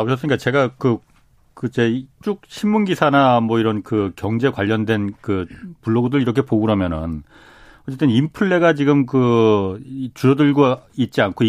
나오셨으니까 제가 그 그제 쭉 신문 기사나 뭐 이런 그 경제 관련된 그 블로그들 이렇게 보고 그러면은 어쨌든 인플레가 지금 그 줄어들고 있지 않고